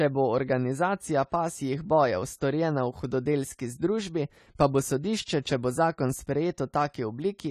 Če bo organizacija pasjih bojev storjena v hudodelski združbi, pa bo sodišče, če bo zakon sprejet v taki obliki,